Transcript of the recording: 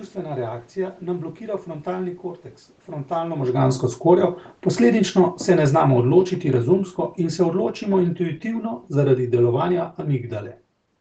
Čustvena reakcija nam blokira frontalni korteks, frontalno možgansko skorjo, posledično se ne znamo odločiti razumsko in se odločimo intuitivno zaradi delovanja amigdale.